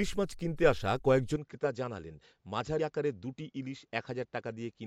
ইলিশ মাছ কিনতে আসা কয়েকজন ক্রেতা জানালেন, মাঝারি আকারের দু’টি ইলিশ, এক হাজার টাকা দিয়ে